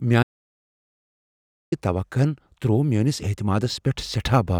میٲنہِ کی توقع ہن تر٘وو میٲنِس اعتمادس پیٹھ سیٹھاہ